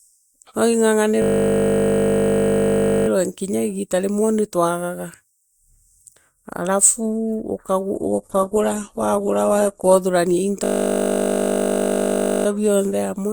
twagaga. Halafu ukagura, wagura ukoothurania into, blonthe amwe,